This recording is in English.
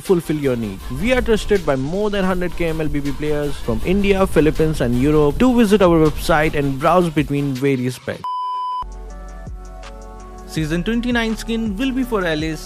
fulfill your need. We are trusted by more than 100 KMLBB players from India, Philippines and Europe. Do visit our website and browse between various packs. Season 29 skin will be for Alice